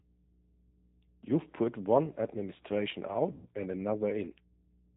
You've put one administration out and another in.